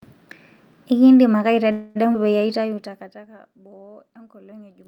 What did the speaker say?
ekidim ake aitadamupeyie aitayu takitaka boo enkolong e